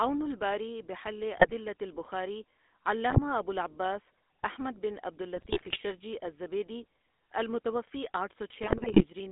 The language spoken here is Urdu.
عون الباري بحل أدلة البخاري علامہ ابو العباس احمد بن عبد اللطیف الشرجی الزبیدی المتوفی آٹھ سو چھیانوے ہجری